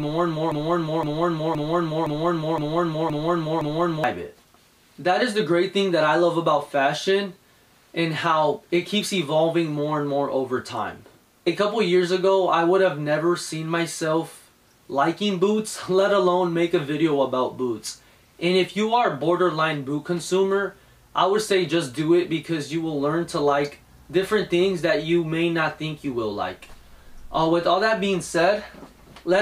it. That is the great thing that I love about fashion and how it keeps evolving more and more over time. A couple years ago, I would have never seen myself liking boots, let alone make a video about boots. And if you are a borderline boot consumer, I would say just do it because you will learn to like different things that you may not think you will like. Uh, with all that being said, let's